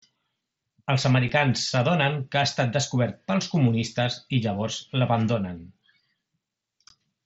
Els americans s'adonen que ha estat descobert pels comunistes i llavors l'abandonen.